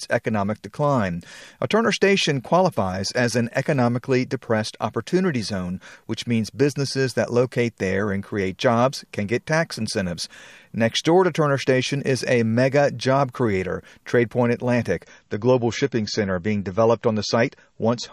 economic decline. A Turner Station qualifies as an economically depressed opportunity zone, which means businesses that locate there and create jobs can get tax incentives. Next door to Turner Station is a mega job creator, TradePoint Atlantic, the global shipping center being developed on the site once